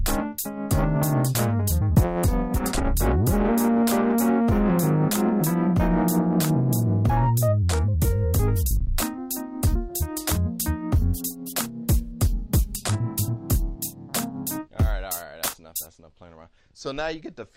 So now you get the